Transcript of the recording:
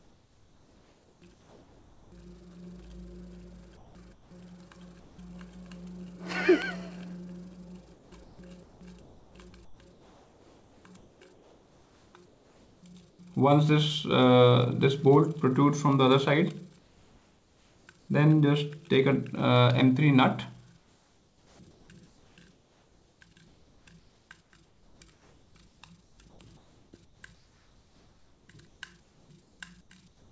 once this uh, this bolt protrudes from the other side then just take a uh, M3 nut